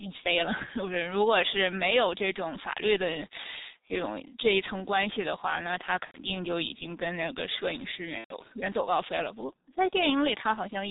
经飞了。就是如果是没有这种法律的这种这一层关系的话呢，他肯定就已经跟那个摄影师远走远走高飞了。不过在电影里，他好像